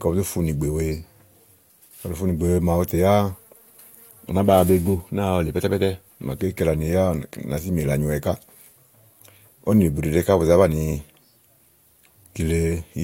kɔ zó funù ìgbé wèee ka ò ɖo funù ìgbè wèe màawu tè yá ù nàá baa be go ú náa wùlì pɛ́tɛ́pɛ́tɛ́ màaké kele áni ù nàáa zi yìlè anyuwɛ káà. òwò nì bùɖìɖe ká bù zá banìi kile ká